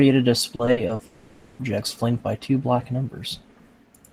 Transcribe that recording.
a display of objects flanked by two black numbers.